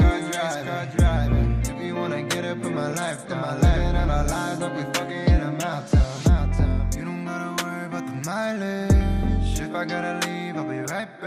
car driving. car driving. If you wanna get up in my life, then my life and our lives like we fucking in a mountain. You don't gotta worry about the mileage. If I gotta leave, I'll be right